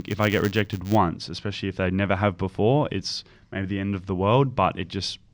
if I get rejected once, especially if they never have before, it's maybe the end of the world, but it just